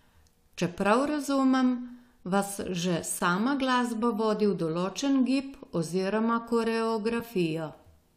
Če prav razumem, vas že sama glasba vodi v določen gib oziroma koreografijo...